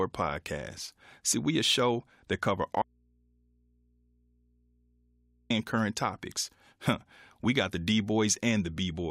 podcast. See, we a show that cover and current topics. Huh. We got the D boys and the B